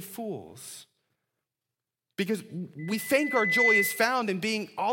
fools. Because we think our joy is found in being all